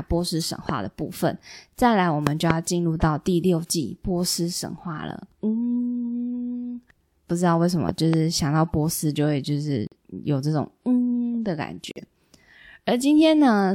波斯神话的部分。再来，我们就要进入到第六季波斯神话了。嗯，不知道为什么，就是想到波斯就会就是有这种嗯的感而今天呢，